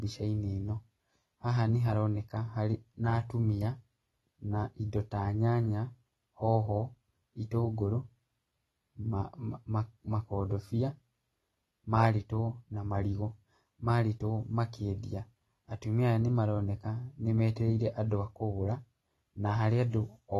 mbica-inĩ ĩno, haha nĩ haroneka harĩ na atumia, na indo ta nyanya, hoho, itũngũrũ, ma makondobia marĩtwo na marigũ, marĩtwo makĩendia, atumia aya nĩmaroneka nĩmetereire andũ akũgũra , na harĩ andũ o